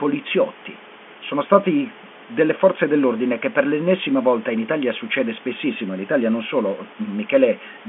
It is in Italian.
poliziotti, sono stati delle forze dell'ordine che per l'ennesima volta in Italia succede spessissimo, in Italia non solo, mhmm, Michele